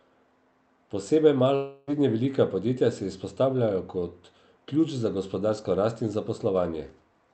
Posebej mala srednje velika podjetja se izpostavljajo kot ključ za gospodarsko rast in zaposlovanje.